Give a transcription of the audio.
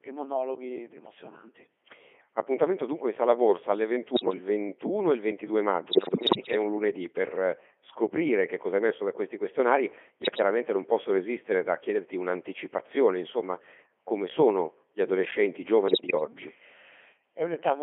e monologhi emozionanti. Appuntamento dunque in Sala Borsa alle 21, il 21 e il 22 maggio, una domenica e un lunedì, per scoprire che cosa è emerso da questi questionari. Io chiaramente non posso resistere da chiederti un'anticipazione, insomma, come sono gli adolescenti giovani di oggi? È un'età